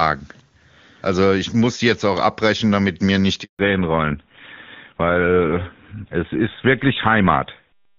sagen. Also ich muss die jetzt auch abbrechen, damit mir nicht Tränen rollen. Weil es ist wirklich Heimat.